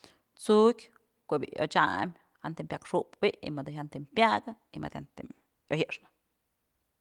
T'sukyë ko'o bi'i yochyam jantëm pyak xujpë bi'i y mëdë jyantëm pyakë jantëm oyjëxnë.